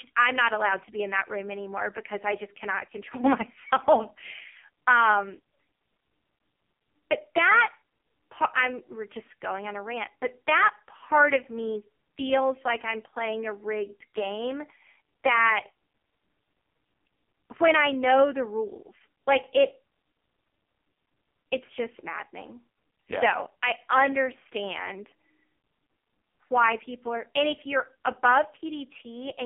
should. I'm not allowed to be in that room anymore because I just cannot control myself. um, but that part, I'm we're just going on a rant. But that part of me feels like I'm playing a rigged game that when I know the rules, like it, it's just maddening. Yeah. So I understand why people are and if you're above PDT